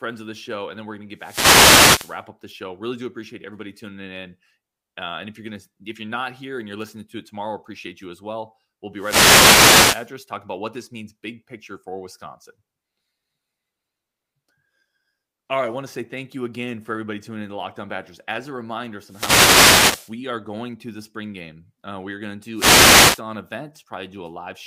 friends of the show, and then we're going to get back into your comments, wrap up the show. Really do appreciate everybody tuning in. Uh, and if you're gonna, if you're not here and you're listening to it tomorrow, appreciate you as well. We'll be right back on Locked On Badgers, talk about what this means big picture for Wisconsin. All right, I want to say thank you again for everybody tuning in to Locked On Badgers. As a reminder, some housekeeping stuff. We are going to the spring game. Uh, we are going to do a locked on event, probably do a live